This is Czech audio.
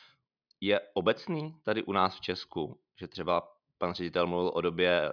je obecný tady u nás v Česku, že třeba pan ředitel mluvil o době, eh,